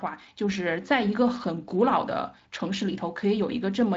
化，就是在一个很古老的城市里头，可以有一个这么